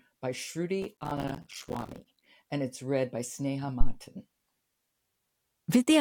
by Shruti Anna Swami, and it's read by Sneha Mathan. Vidya